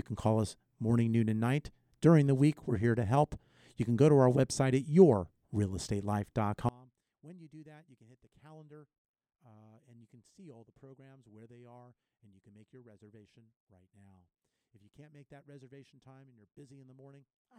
can call us morning, noon, and night. During the week, we're here to help. You can go to our website at yourrealestatelife.com. When you do that, you can hit the calendar uh, and you can see all the programs, where they are, and you can make your reservation right now. If you can't make that reservation time and you're busy in the morning, I